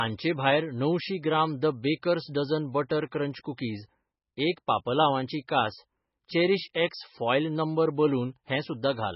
हांचे भायर णवशीं gram the baker's dozen butter crunch cookies, एक पापलांवाची कास चेरीशएक्सल् फॉयल नंबर बलून हें सुध्दां घाल.